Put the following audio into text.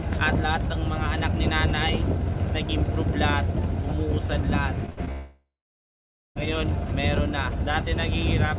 at lahat ng mga anak ni nanay nag-improve lahat umuusad lahat ngayon meron na dati naghihirap